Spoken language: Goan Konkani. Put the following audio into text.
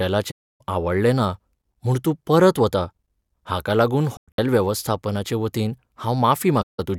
हॉटेलाचें आवडले ना म्हूण तूं परत वता, हाका लागून हॉटेल वेवस्थापनाचे वतीन हांव माफी तुजी.